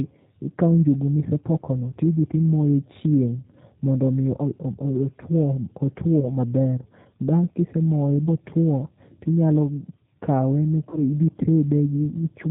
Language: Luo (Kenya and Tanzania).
tikawo njugu misepokono tidhi timoye chieng' mondo mi otwo maber. Bang' kisemoye motwo, tinyalo kawe mondo idhi itede gi ,